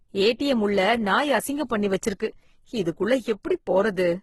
ATM உள்ள நாய் அசிங்கம் பண்ணி வச்சிருக்கு, இதுக்குள்ள எப்படி போறது.